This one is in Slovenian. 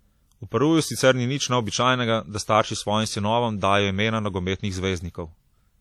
V Peruju sicer ni nič neobičajnega, da starši svojim sinovom dajejo imena nogometnih zvezdnikov.